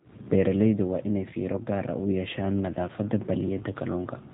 Beeralayda waa inay fiiro gaar ah u yeeshaan nadaafadda balliyada kalluunka.